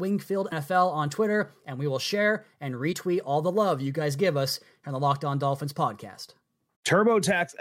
Wingfield NFL on Twitter, and we will share and retweet all the love you guys give us on the Locked On Dolphins podcast. TurboTax